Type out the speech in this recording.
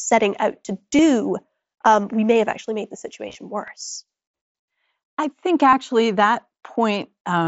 setting out to do, um, we may have actually made the situation worse. I think actually that point